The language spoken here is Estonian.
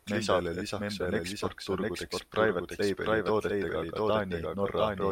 lisab, et nendele lisaks on eksportturgudeks private label'i toodetega ka Taani,